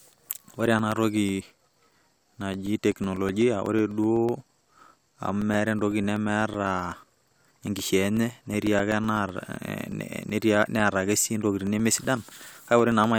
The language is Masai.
ore ena toki naji teknologia, ore duoo amu meeta entoki nemeeta enkishaa enye, netii ake anaata, neeta ake sii intokitin neme sidan, kake ore naa